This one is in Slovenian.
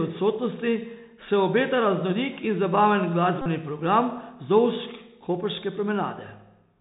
odsotnosti, se obeta raznolik in zabaven glasbeni program vzdolž koprske promenade.